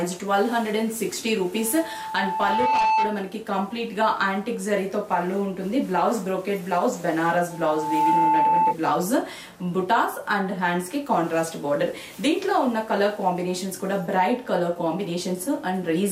twelve hundred and sixty rupees and పళ్ళు పాటు కూడా మనకి కంప్లీట్ గా యాంటిక్ జరీతో పళ్ళు ఉంటుంది blouse brocade blouse Banaras blouse weaving ఉన్నటువంటి బ్లౌజ్ బుటాస్ అండ్ హ్యాండ్స్ కి కాంట్రాస్ట్ బోర్డర్ దీంట్లో ఉన్న కలర్ కాంబినేషన్స్ కూడా బ్రైట్ కలర్ కాంబినేషన్స్ అండ్